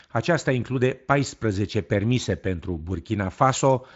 Aceasta include 14 permise pentru Burkina Faso,